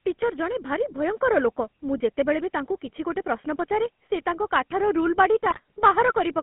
Teacher ଜଣେ ଭାରି ଭୟଙ୍କର ଲୋକ । ମୁଁ ଯେତେବେଳେ ବି ତାଙ୍କୁ କିଛି ଗୋଟେ ପ୍ରଶ୍ନ ପଚାରେ, ସେ ତାଙ୍କ କାଠର ରୁଲ୍‌ବାଡ଼ିଟା ବାହାର କରିପକାନ୍ତି